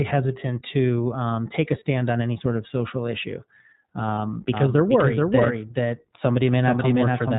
hesitant to um, take a stand on any sort of social issue um, because they're worried that somebody may not come work for